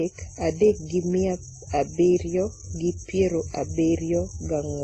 adek gi mia abiriyo gi piero abiriyo gang'wen